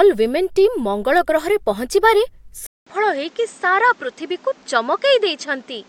women team ମଙ୍ଗଳ ଗ୍ରହରେ ପହଞ୍ଚିବାରେ ସଫଳ ହେଇକି ସାରା ପୃଥିବୀକୁ ଚମକେଇ ଦେଇଛନ୍ତି